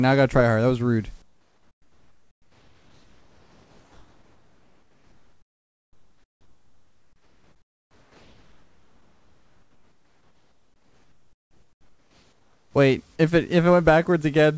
now I gotta try hard. That was rude. Wait, if it if it went backwards again,